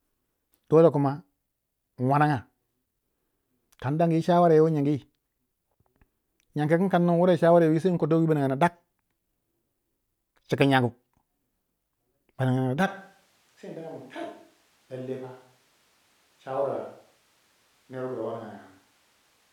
dole kuma in wannaga, kan dangi yi chawara yo wu nyingi, nyan ku kangu ka ning wura yi chawara yo wi sei ba ninga gin dak cika nyangu baningangina dak sai indaga min lallai fa chawara ner wu gra wo ningan na